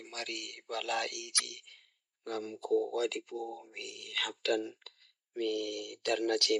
miɗo waɗa jaɓde kala ngal ɗiɗi, mi waɗataa jaɓde waɗude ngal aduna ndee ko njangol aɗɗa waawataa waɗa. Ko